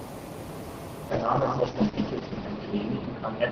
Der Name ist aus dem Griechischen entlehnt und kann etwa